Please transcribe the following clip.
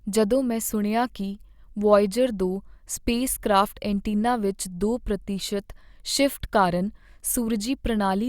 ਜਦੋਂ ਮੈਂ ਸੁਣਿਆ ਕੀ ਵੋਏਜਰ ਦੋ ਸਪੇਸ ਕਰਾਫ਼ਟ ਐਂਟੀਨਾ ਵਿੱਚ ਦੋ ਪ੍ਰਤੀਸ਼ਤ ਸ਼ਿਫਟ ਕਾਰਨ ਸੂਰਜੀ ਪ੍ਰਣਾਲੀ